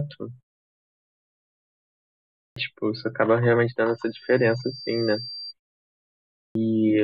tipo, isso acaba realmente dando essa diferença, assim, né? E,